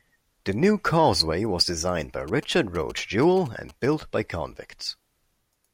The new Causeway was designed by Richard Roach Jewell and built by convicts.